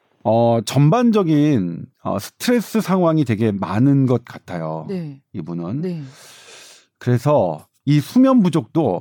어 전반적인 어 스트레스 상황이 되게 많은 것 같아요. 네. 이분은 네. 그래서 이 수면 부족도